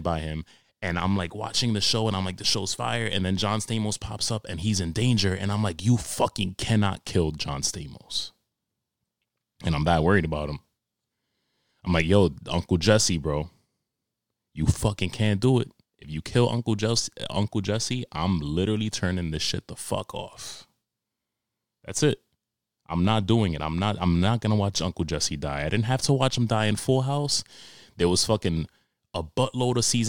by him. And I'm like watching the show, and I'm like, the show's fire. And then John Stamos pops up, and he's in danger. And I'm like, you fucking cannot kill John Stamos. And I'm that worried about him. I'm like, yo, Uncle Jesse, bro, you fucking can't do it. If you kill Uncle Jesse, Uncle Jesse, I'm literally turning this shit the fuck off. That's it. I'm not doing it. I'm not. I'm not gonna watch Uncle Jesse die. I didn't have to watch him die in Full House. There was fucking a buttload of seasons